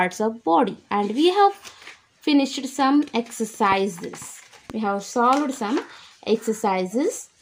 parts of body and we have finished some exercises we have solved some exercises